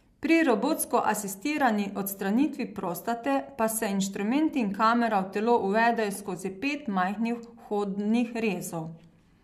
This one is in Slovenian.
Pri robotsko asistirani odstranitvi prostate pa se inštrumenti in kamera v telo uvedejo skozi pet majhnih vhodnih rezov.